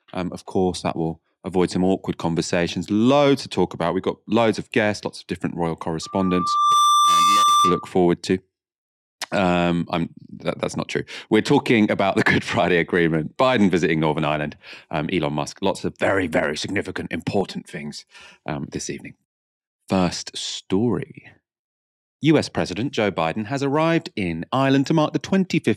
Um, of course, that will avoid some awkward conversations. Loads to talk about. We've got loads of guests, lots of different royal correspondents, um, lots to look forward to. Um, that, that's not true. We're talking about the Good Friday Agreement, Biden visiting Northern Ireland, um, Elon Musk, lots of very, very significant, important things um, this evening. First story US President Joe Biden has arrived in Ireland to mark the 25th